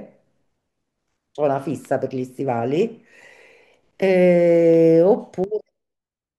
ho una fissa per gli stivali, eh, oppure